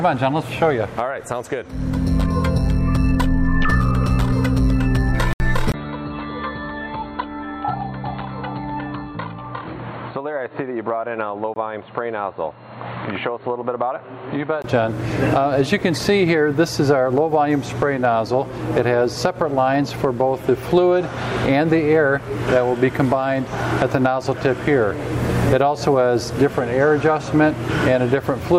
on, John, let's show you. All right, sounds good. So Larry, I see that you brought in a low volume spray nozzle. Can you show us a little bit about it? You bet, John. Uh, as you can see here, this is our low volume spray nozzle. It has separate lines for both the fluid and the air that will be combined at the nozzle tip here. It also has different air adjustment and a different fluid